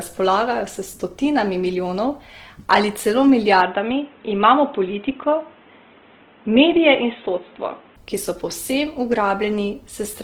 razpolagajo s stotinami milijonov ali celo milijardami, imamo politiko, medije in sodstvo, ki so povsem ugrabljeni s